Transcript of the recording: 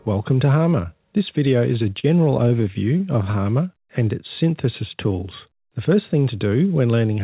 Welcome to Harmor. This video is a general overview of Harmor and its synthesis tools. The first thing to do when learning